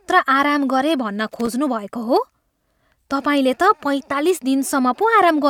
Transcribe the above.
आराम गरेँ भन्न खोज्नुभएको हो? तपाईँले त पैँतालिस दिनसम्म पो आराम